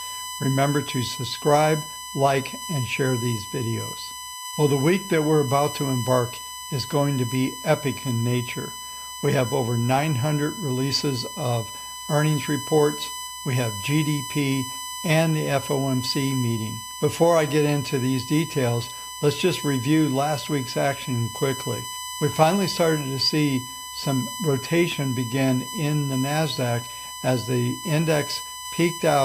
Remember to subscribe, like, and share these videos. Well, the week that we're about to embark is going to be epic in nature. We have over 900 releases of earnings reports, we have GDP, and the FOMC meeting. Before I get into these details, let's just review last week's action quickly. We finally started to see some rotation begin in the NASDAQ as the index peaked out